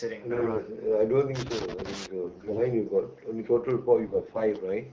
no no no i don't think so I mean your line you got five right